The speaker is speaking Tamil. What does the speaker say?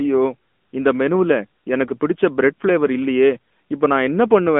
ஐயோ! இந்த மெனுவுல எனக்கு பிடிச்ச பிரெட் ஃபிளேவர் இல்லையே, இப்ப நான் என்ன பண்ணுவேன்.